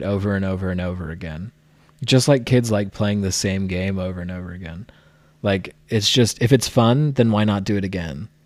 over and over and over again. Just like kids like playing the same game over and over again. Like it's just if it's fun, then why not do it again?